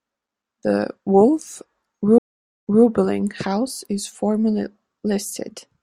The Wolf-Ruebeling House is formerly listed.